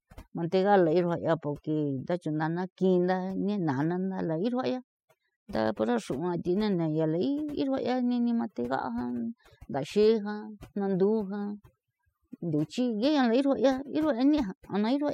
manthegala irua 'ia porque ntha chundana kinda nena na nala irua 'ia ntha pura xruan thinana yala irua 'ia nini manthega' nthaxi jan nandu jan ndu chigean irua 'ia ane jan ana irua